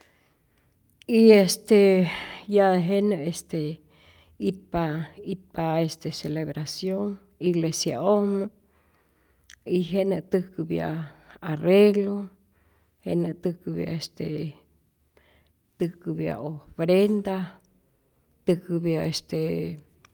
y este ya tejenä este itpa itpa este celebracion iglesia'ojmä y jenä täjkäpya arreglo, jenä täjkäpya este täjkäpya ofrenda, täjkäpya este